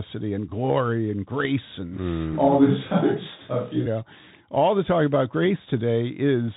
necessity and glory and grace and mm-hmm. all this other stuff, you know. All the talk about grace today is